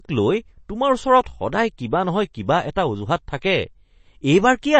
ভঙাকলৈ তোমাৰ ওচৰত সদায় কিবা নহয় কিবা এটা অজুহাত থাকে। এইবাৰ কি